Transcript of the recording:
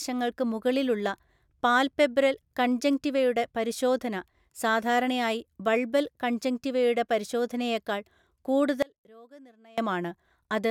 വശങ്ങൾക്ക് മുകളിലുള്ള പാൽപെബ്രൽ കൺജങ്ക്റ്റിവയുടെ പരിശോധന സാധാരണയായി ബൾബൽ കൺജങ്ക്റ്റിവയുടെ പരിശോധനയേക്കാൾ കൂടുതൽ രോഗനിർണയമാണ്, അത്